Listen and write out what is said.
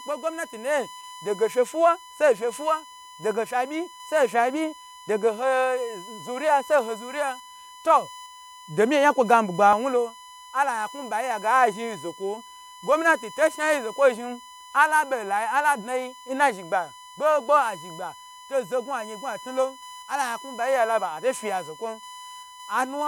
kpe n gomnati nayi dage nfi wa sai nfe fiwa dege ofye byi sai nfye be dege nfe zuruya sai nfe zuruya to doman oya kwo gami babga wulo alayanka bayiya nge aye azhi ye zokwo gwomnati to shayi zokwo zhni ala be nlayi aladnayi nna zhigba gbo gbo nna zhi gba to gwa yin gwa tnu lon ala yakun ba yiya laba ato fiya zokwon anwa